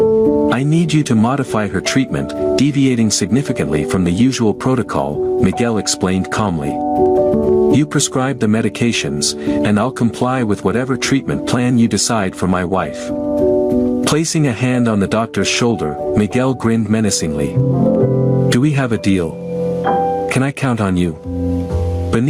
I need you to modify her treatment, deviating significantly from the usual protocol, Miguel explained calmly. You prescribe the medications, and I'll comply with whatever treatment plan you decide for my wife. Placing a hand on the doctor's shoulder, Miguel grinned menacingly. Do we have a deal? Can I count on you?